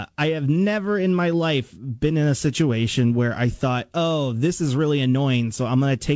I have never in my life been in a situation where I thought, oh, this is really annoying. So I'm going to take